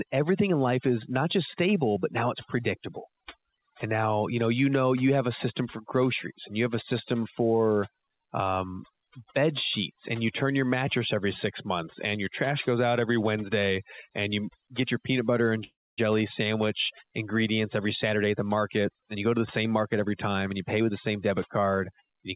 everything in life is not just stable, but now it's predictable. And now, you know, you know you have a system for groceries and you have a system for um, bed sheets and you turn your mattress every six months and your trash goes out every Wednesday and you get your peanut butter and jelly sandwich ingredients every Saturday at the market and you go to the same market every time and you pay with the same debit card and you